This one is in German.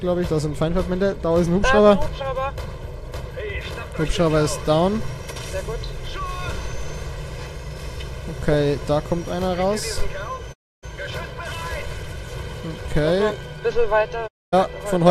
glaube ich. Da sind Feindverbände. Da ist ein Hubschrauber. Ist ah, ein Hubschrauber. Hey, Hubschrauber ist down. Sehr gut. Okay, da kommt einer raus. Okay. weiter. Ja, von